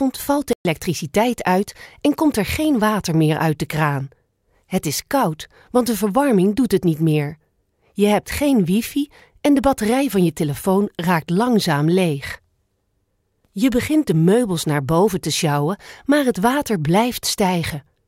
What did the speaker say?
valt de elektriciteit uit en komt er geen water meer uit de kraan. Het is koud, want de verwarming doet het niet meer. Je hebt geen wifi en de batterij van je telefoon raakt langzaam leeg. Je begint de meubels naar boven te sjouwen, maar het water blijft stijgen.